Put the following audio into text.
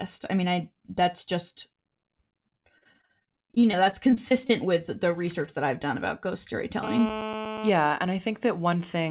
I mean, I that's just you know, that's consistent with the research that I've done about ghost storytelling. Yeah, and I think that one thing